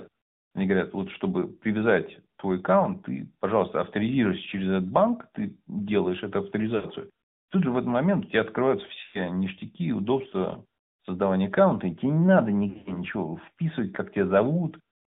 Они говорят, вот чтобы привязать твой аккаунт, ты, пожалуйста, авторизируйся через этот банк, ты делаешь эту авторизацию. Тут же в этот момент у тебя открываются все ништяки, удобства создавания аккаунта, и тебе не надо нигде ничего вписывать, как тебя зовут,